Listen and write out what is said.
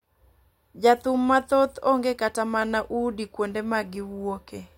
Jothum mathoth onge kata mana udi kuonde magi wuoke .